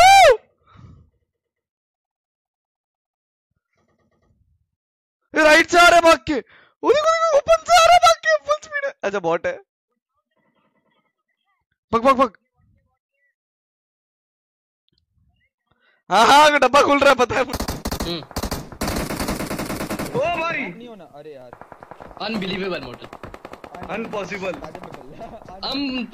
right से आ रहे भाग के ओपन से आ रहे भाग के फुल स्पीड है अच्छा बॉट है भग भग भग हाँ हाँ डब्बा खुल रहा है पता है ना अरे यार अनबिलीवेबल मोटर अनपॉसिबल